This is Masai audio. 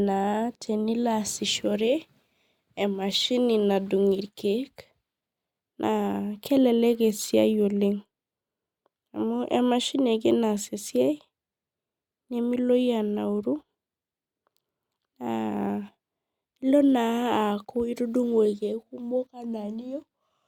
na teniloaaiahore emashini nadung irkiek nakelek esiai oleng amu emashini ake naas esiaia nimilo anauru nilo naa aku itudungo rkiek kumok ana eniyeu